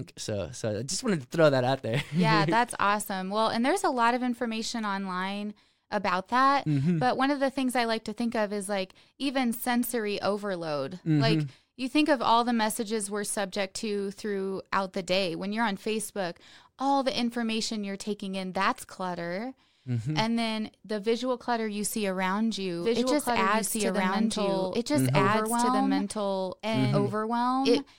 so so i just wanted to throw that out there yeah that's awesome well and there's a lot of information online about that. Mm-hmm. But one of the things I like to think of is like even sensory overload. Mm-hmm. Like you think of all the messages we're subject to throughout the day. When you're on Facebook, all the information you're taking in, that's clutter. Mm-hmm. And then the visual clutter you see around you, it just adds to the mental mm-hmm. overwhelm and it